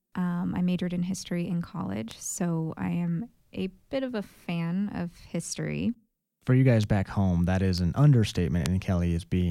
Um, I majored in history in college, so I am a bit of a fan of history. For you guys back home, that is an understatement, and Kelly is being